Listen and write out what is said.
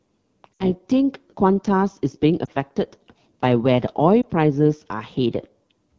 I think Qantas is being affected by where the oil prices are headed